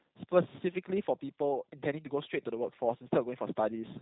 specifically for people intending to go straight to the workforce instead of going for studies